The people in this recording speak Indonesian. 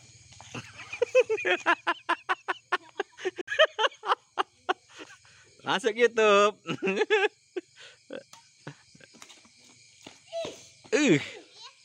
Masuk YouTube. Uh.